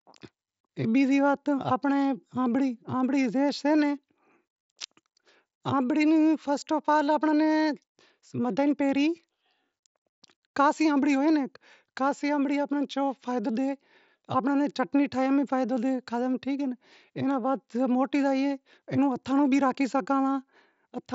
بیزی وات آنبڑی سے ، آنبڑی فرسٹ آف آل آپاں نیں پہریں خاسی انبڑی ہوئے ناں خاسی انبڑی فایدو ڈے، آپاں نیں چنٹنڑی ٹھاہوا ماں فائدو ڈے، ٹھیک اے، اینا بعد موٹی تھائیے اینوں